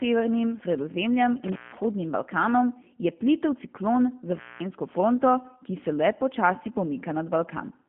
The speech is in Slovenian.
severnim Sredozemljem zahodnim Balkanom je plitev ciklon z vremensko fronto, ki se le počasi pomika nad Balkan.